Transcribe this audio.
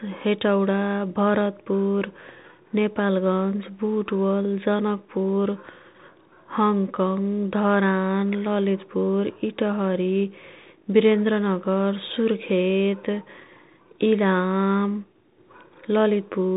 हेटौडा, Bharatpur, Nepalgunj, Butwal, Janakpur, Hong Kong, Dharan, Lalitpur, Itahari, Birendranagar, Surkhet, Ilam, ललितपुर,